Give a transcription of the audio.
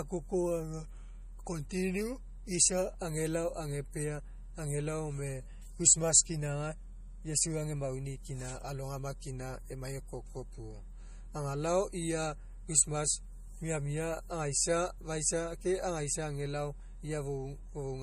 akoko aga continue isa agelao agepea agelao gome christmas kina iesu age mauni kina alogama kina emai ekoko puo. Agalao ia christmas miamia agaisa agaisa ke agaisa agelao ia fofougai